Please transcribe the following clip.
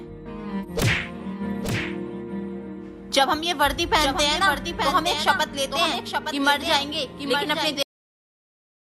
जब हम ये वर्दी पहनते हैं ना तो हम एक शपथ लेते हैं कि मर जाएंगे लेकिन अपने